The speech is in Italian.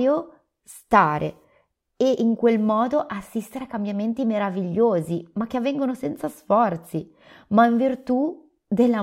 stare e in quel modo assistere a cambiamenti meravigliosi, ma che avvengono senza sforzi, ma in virtù